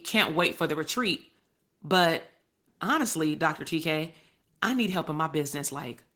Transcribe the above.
can't wait for the retreat. But honestly, Dr. TK, I need help in my business like